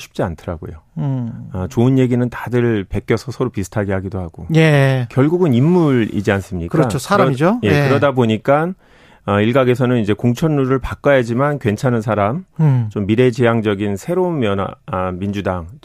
쉽지 않더라고요. 음. 아, 좋은 얘기는 다들 베껴서 서로 비슷하게 하기도 하고. 예. 결국은 인물이지 않습니까? 그렇죠. 사람이죠. 그러, 예, 예. 그러다 보니까 어, 일각에서는 이제 공천룰을 바꿔야지만 괜찮은 사람, 음. 좀 미래지향적인 새로운 면화 아, 민주당